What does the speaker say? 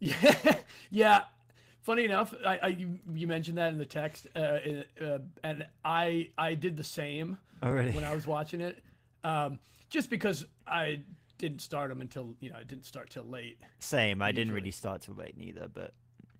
Yeah, yeah. Funny enough, I, I you, you, mentioned that in the text, uh, uh, and I I did the same Already. Oh, when I was watching it, um, just because I didn't start them until you know I didn't start till late. Same, I didn't really start till late neither, but